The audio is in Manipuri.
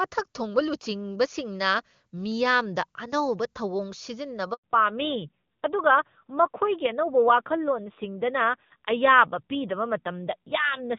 ꯃꯊꯛ ꯊꯣꯡꯕ ꯂꯨꯆꯤꯡꯕꯁꯤꯡꯅ ꯃꯤꯌꯥꯝꯗ ꯑꯅꯧꯕ ꯊꯧꯑꯣꯡ ꯁꯤꯖꯤꯟꯅꯕ ꯄꯥꯝꯃꯤ ꯑꯗꯨꯒ ꯃꯈꯣꯏꯒꯤ ꯑꯅꯧꯕ ꯋꯥꯈꯜꯂꯣꯟꯁꯤꯡꯗꯅ ꯑꯌꯥꯕ ꯄꯤꯗꯕ ꯃꯇꯝꯗ ꯌꯥꯝꯅ